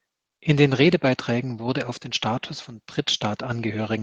In den Redebeiträgen wurde auf den Status von Drittstaatsangehörigen